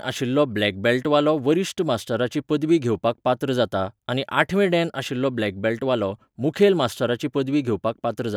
आशिल्लो ब्लॅक बॅल्टवालो वरिश्ठ मास्टराची पदवी घेवपाक पात्र जाता आनी आठवें डॅन आशिल्लो ब्लॅक बॅल्टवालो, मुखेल मास्टराची पदवी घेवपाक पात्र जाता.